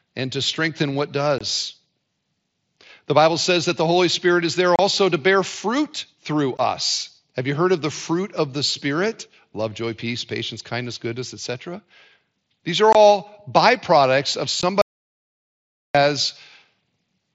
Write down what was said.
and to strengthen what does. The Bible says that the Holy Spirit is there also to bear fruit through us. Have you heard of the fruit of the Spirit? Love, joy, peace, patience, kindness, goodness, etc. These are all byproducts of somebody's has